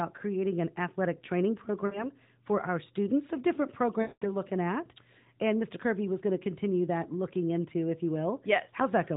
creating an athletic training program for our students of different programs you're looking at. And Mr. Kirby was going to continue that looking into, if you will. Yes. How's that